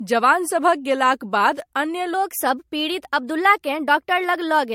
जवानसभक गेलाक बाद, अन्य लोक सब, पीड़ित अब्दुल्लाकेँ, डॉक्टर लग लऽ